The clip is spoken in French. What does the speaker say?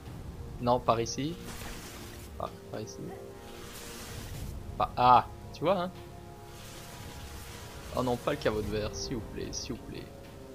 Non, par ici. Ah, par ici. Ah, tu vois, hein Oh non, pas le caveau de verre, s'il vous plaît, s'il vous plaît.